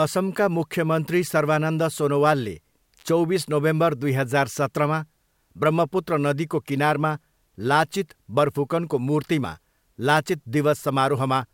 असमका मुख्यमन्त्री सर्बानन्द सोनोवालले चौबिस नोभेम्बर दुई हजार सत्रमा ब्रह्मपुत्र नदीको किनारमा लाचित बरफुकनको मूर्तिमा लाचित दिवस समारोहमा